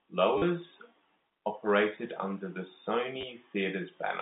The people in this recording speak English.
Loews operated under the Sony Theaters banner.